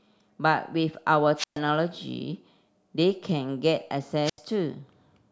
but with our technology they can get access to